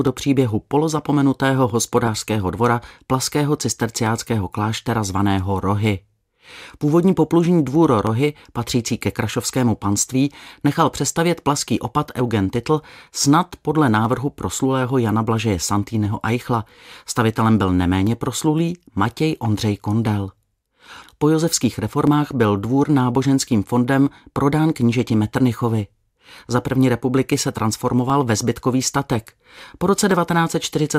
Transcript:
do příběhu polozapomenutého hospodářského dvora plaského cisterciáckého kláštera zvaného Rohy. Původní poplužní dvůr Rohy, patřící ke krašovskému panství, nechal přestavět plaský opat Eugen Titl snad podle návrhu proslulého Jana Blažeje Santýneho Eichla. Stavitelem byl neméně proslulý Matěj Ondřej Kondel. Po jozevských reformách byl dvůr náboženským fondem prodán knížeti Metrnichovi. Za první republiky se transformoval ve zbytkový statek. Po roce 1948